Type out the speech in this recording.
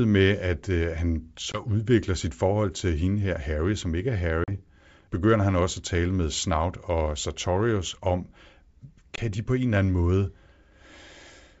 med, at øh, han så udvikler sit forhold til hende her, Harry, som ikke er Harry, begynder han også at tale med Snout og Sartorius om, kan de på en eller anden måde